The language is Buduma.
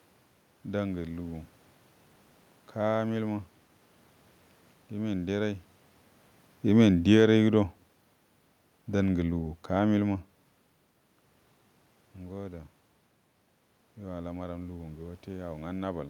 ngwə lugu kamilma, yəməyan deray yəməyan dieray guəro dangə lugu kamilma, ngo adangə alamaram wate lugungə ago ngwə nabal.